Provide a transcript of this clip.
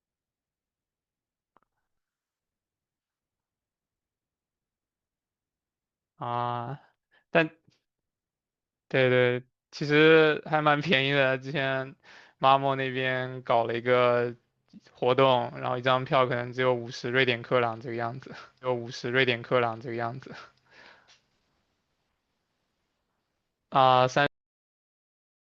啊，但对对，其实还蛮便宜的。之前 Mamo 那边搞了一个活动，然后一张票可能只有五十瑞典克朗这个样子啊，三